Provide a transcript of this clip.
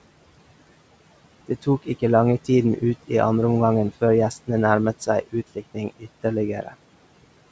Det tok ikke lange tiden ut i andreomgangen før gjestene nærmet seg utlikning ytterligere.